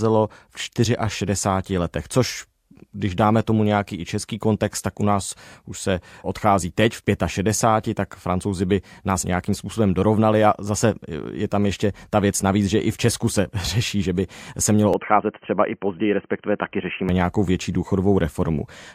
v 64 letech, což když dáme tomu nějaký i český kontext, tak u nás už se odchází teď v 65, tak francouzi by nás nějakým způsobem dorovnali a zase e, je tam ještě ta věc navíc, že i v Česku se řeší, že by se mělo odcházet třeba i později, respektive taky řešíme nějakou větší důchodovou reformu.